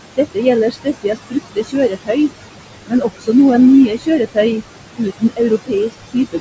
Dette gjelder spesielt brukte kjøretøy, men også noen nye kjøretøy uten europeisk